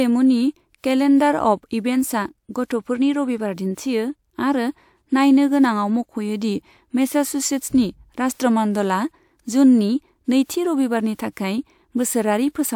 गेलेमुनि calendar of इभेन्ट्सआ गथ'फोरनि रबिबार दिन्थियो आरो नायनो गोनाङाव मख'यो दि मैसाचुसेट्सनि राष्ट्रमंडलआ जूननि नैथि रबिबारनि थाखाय बोसोरारि